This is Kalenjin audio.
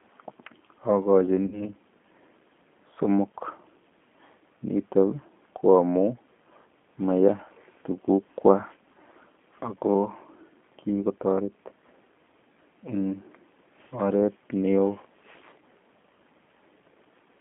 Akachi somok. Nitok ko amu maya tuguukwak ako kikotaret eng oret ne oo.